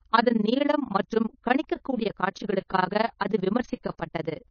அதன் நீளம் மற்றும் கணிக்கக்கூடிய காட்சிகளுக்காக அது விமர்சிக்கப்பட்டது.